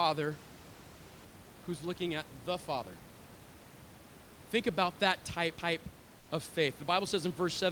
father who's looking at the father. Think about that type of faith. The Bible says in verse 7